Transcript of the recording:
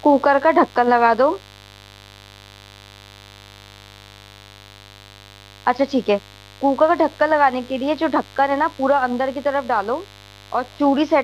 cooker का ढक्कन लगा दो अच्छा ठीक है कुकर का ढक्कन लगाने के लिए जो ढक्कन है ना पूरा अंदर की तरफ डालो और चूड़ी सेट